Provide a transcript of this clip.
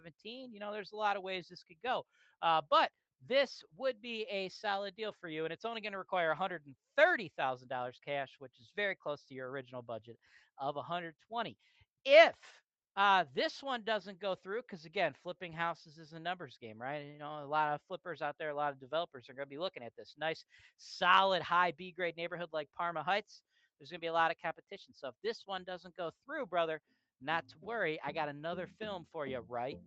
17. You know, there's a lot of ways this could go. Uh, but this would be a solid deal for you, and it's only going to require $130,000 cash, which is very close to your original budget of 120. dollars If uh, this one doesn't go through because again, flipping houses is a numbers game, right? You know, a lot of flippers out there, a lot of developers are going to be looking at this nice, solid, high B grade neighborhood like Parma Heights. There's going to be a lot of competition. So if this one doesn't go through, brother, not to worry. I got another film for you right